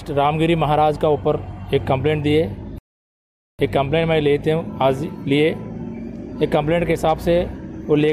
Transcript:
रामगिरी महाराज का ऊपर एक कंप्लेंट दिए एक कंप्लेंट मैं लेते हूँ आज लिए एक कंप्लेंट के हिसाब से वो लीगल